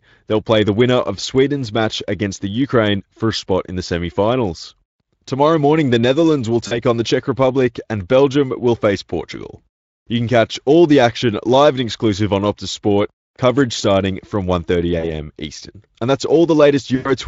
they'll play the winner of Sweden's match against the Ukraine for a spot in the semi finals. Tomorrow morning, the Netherlands will take on the Czech Republic and Belgium will face Portugal. You can catch all the action live and exclusive on Optus Sport, coverage starting from 1.30am Eastern. And that's all the latest Euro